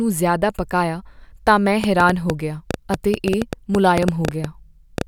ਨੂੰ ਜ਼ਿਆਦਾ ਪਕਾਇਆ ਤਾਂ ਮੈਂ ਹੈਰਾਨ ਹੋ ਗਿਆ , ਅਤੇ ਇਹ ਮੁਲਾਇਮ ਹੋ ਗਿਆ।